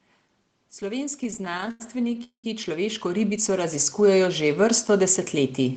Slovenski znanstveniki človeško ribico raziskujejo že vrsto desetletij.